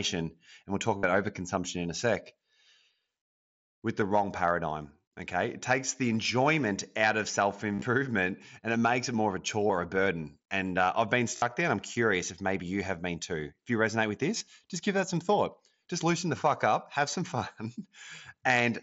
and we'll talk about overconsumption in a sec, with the wrong paradigm. Okay. It takes the enjoyment out of self improvement and it makes it more of a chore or a burden. And uh, I've been stuck there and I'm curious if maybe you have been too. If you resonate with this, just give that some thought. Just loosen the fuck up, have some fun, and